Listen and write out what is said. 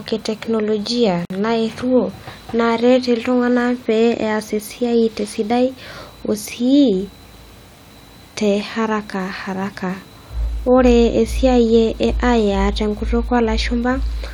e teknolojia naetuo, naaret iltung'ana peyie eas esiai te esidai o sii te harakaharaka. Ore esiai e AI aa tenkutuk oo lashumba